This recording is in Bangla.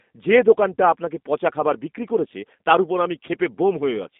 যে দোকানটা আপনাকে পচা খাবার বিক্রি করেছে তার ওপর আমি ক্ষেপে ব্যোম হয়ে আছি।